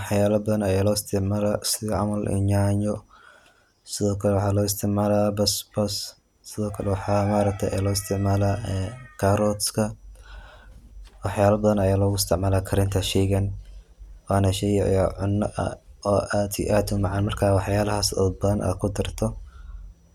waxyaala badan aya loo isticmaala sida camal yanyo sidakale waxaa loo isticmaala bas bas sidokale waxaa ma aragte waxaa loo isticmaala karotka waxyaala badan aya logu isticmaala karinta shaygan. Waana shay oo cuna oo aad iyo aad u macaan marka waxyalahas oo badan aa kudarto